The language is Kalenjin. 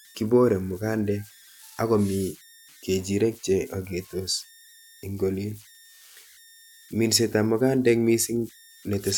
kipore mukandek akomi kechirek cheaketos eng olin. Minsetap mukandek mising